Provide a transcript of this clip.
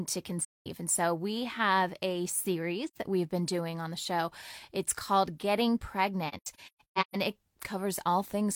to conceive. And so we have a series that we've been doing on the show. It's called Getting Pregnant, and it covers all things